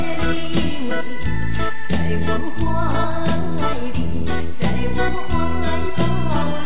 怀里，在我怀抱里，